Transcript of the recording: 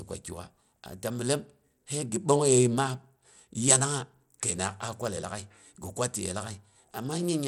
ku kiwa. A te myellem sai ghi ɓongyeh ma yanangha kainnaghak a kwallai laaghai ghi kwa ti yeh laaghai, amma nyiya